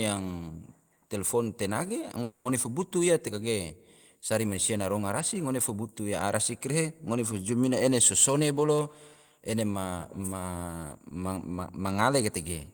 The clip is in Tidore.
telefon te nage, butu ia te kage, sari mansia na ronga rasi ngone fo butu ia, a rasi karehe ngone fo so jum mina so sone bolo, ene ma ngale gatege